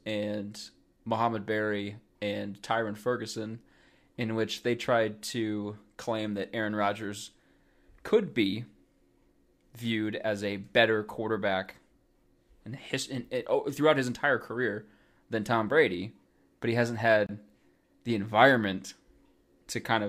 and Muhammad Barry and Tyron Ferguson, in which they tried to claim that Aaron Rodgers could be viewed as a better quarterback in his in, it, oh, throughout his entire career than Tom Brady, but he hasn't had the environment to kind